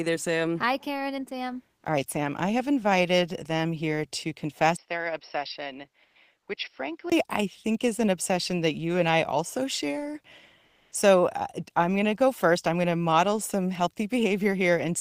there, Sam. Hi, Karen and Sam. All right, Sam, I have invited them here to confess their obsession, which frankly I think is an obsession that you and I also share. So uh, I'm going to go first. I'm going to model some healthy behavior here and